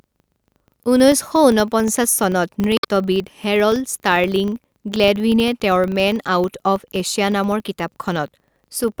ঊনৈছ শ ঊনপঞ্চাছ চনত নৃতত্ত্ববিদ হেৰল্ড ষ্টাৰ্লিং গ্লেডৱিনে তেওঁৰ মেন আউট অৱ এছিয়া নামৰ কিতাপখনত